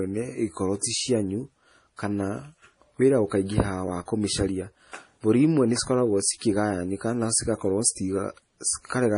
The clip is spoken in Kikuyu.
mwene angĩkorwo ti cianyu kana wĩra ũkaingĩha wa kũmĩcaria. Mbũri imwe nĩ cikoragwo cikĩgayanĩka na cigakorwo cikarega